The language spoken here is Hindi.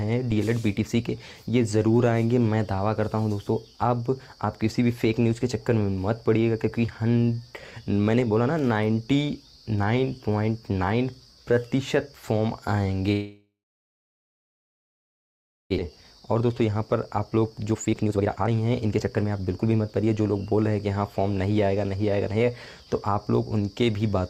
है डी एल के ये ज़रूर आएंगे मैं दावा करता हूँ दोस्तों अब आप किसी भी फेक न्यूज़ के चक्कर में मत पड़िएगा क्योंकि हन मैंने बोला ना नाइन्टी नाइन पॉइंट नाइन प्रतिशत फॉर्म आएंगे है और दोस्तों यहाँ पर आप लोग जो फेक न्यूज़ वगैरह आ रही हैं इनके चक्कर में आप बिल्कुल भी मत पड़िए जो लोग बोल रहे हैं कि हाँ फॉर्म नहीं आएगा नहीं आएगा नहीं तो आप लोग उनके भी